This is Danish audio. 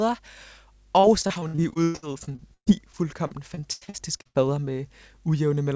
Og så har hun lige udgivet sådan 10 fuldkommen fantastiske plader med ujævne